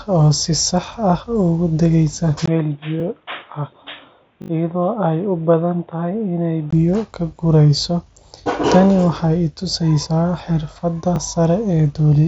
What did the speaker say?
oo si sax ah ugu degaysa meel biyo ah, iyadoo ay u badan tahay inay biyo ka gurayso. Tani waxay i tusaysaa xirfadda sare ee duuliyaha,